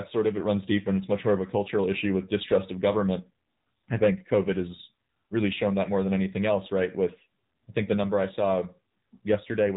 sort of it runs deep and it's much more of a cultural issue with distrust of government. I think COVID has really shown that more than anything else, right? With I think the number I saw yesterday